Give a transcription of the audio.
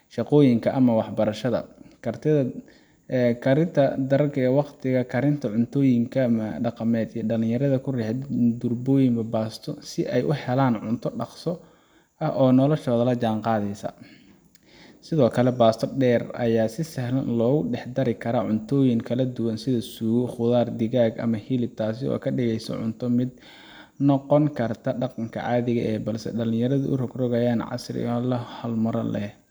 shagoyinka ama wax barashada, kariinta iyo wagtiga kariinta cuntoyinka dagamed dalinyarada durboyinba pasto si ay uhelaan cunto ay si dagso oo nokosha olajangadeysa, sidhokale pasto deer ay si sahlaan logudaxdarikaraa cuntoyinka kaladuwan sidha sugaa qudar digag ama hilib, taasi oo kadigeyso cunto mid nogonkarta daqanka cadhii ee dalinyarada urogrogayan casri oo hormalin ah,